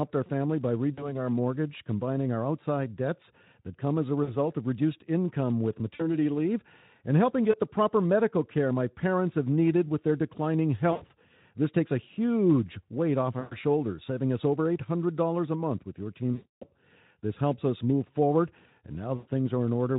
helped our family by redoing our mortgage, combining our outside debts that come as a result of reduced income with maternity leave, and helping get the proper medical care my parents have needed with their declining health. This takes a huge weight off shoulders, saving us over $800 a month with your team's This helps us move forward, and now things are in order,